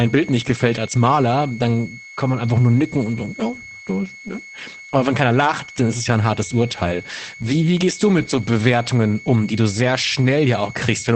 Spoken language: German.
Bild nicht gefällt als Maler, dann kann man einfach nur nicken und so, ja, ja. Ne? aber wenn keiner lacht, dann ist es ja ein hartes Urteil. Wie, wie gehst du mit so Bewertungen um, die du sehr schnell ja auch kriegst, wenn du